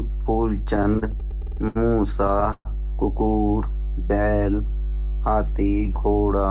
फूलचंद मूँसा कुक्कुर बैल हाथी घोड़ा